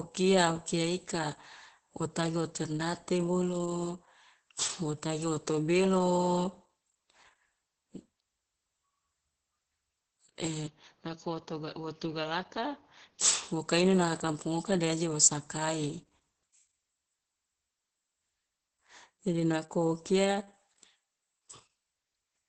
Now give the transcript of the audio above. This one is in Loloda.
kia kia ika wo tagi wo ternate bolo wo tagi o tobelo. nako tuga wo tugalaka wo ka ino na kampung oka de aje wo sakai. Jadi nako kia,